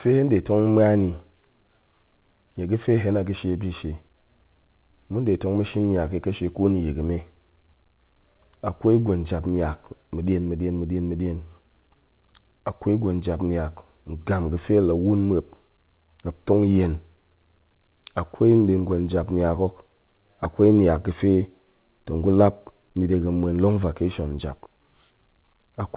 hen ɗe tong ma̱an i, nie ga̱fe hen a ga̱ shie bi shie, ma̱n ɗe tong ma̱ shin niak i kashi ƙun n yi ga̱me, akwai gwen jap niak ma̱ ɗien, ma̱ ɗiem, ma̱ ɗien ma̱ɗien, akwai gwen jap niak ngam ga̱fe la wun muop, muop tong yen, akwai nɗin gwen jap niak hok, akwai niak ga̱fe tong gu lap ni ade ga̱ ma̱en long vocation njap, akwai